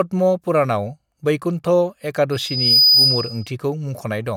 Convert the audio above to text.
पद्म पुराणआव वैकुंठ एकादशीनि गुमुर ओंथिखौ मुंख'नाय दं।